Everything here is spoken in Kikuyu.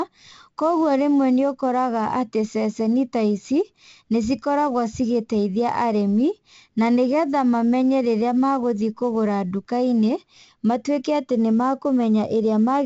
koguo rĩmwe nĩũkoraga atĩ ceceni ta ici nĩcikoragwo cigĩteithia arĩmi, na nĩgetha mamenye rĩrĩa magũthi kũgũra ndũka-inĩ matuĩke atĩ nĩmakũmenya ĩrĩa